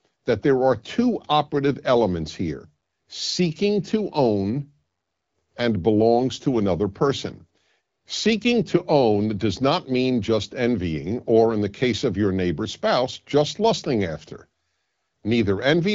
that there are two operative elements here seeking to own and belongs to another person. Seeking to own does not mean just envying, or in the case of your neighbor's spouse, just lusting after. Neither envy